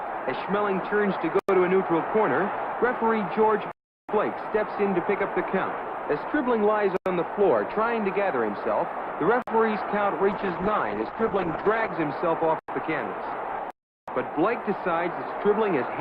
As Schmeling turns to go to a neutral corner, referee George Blake steps in to pick up the count. As Stribling lies on the floor, trying to gather himself, the referee's count reaches nine as Stribling drags himself off the canvas. But Blake decides that Stribling has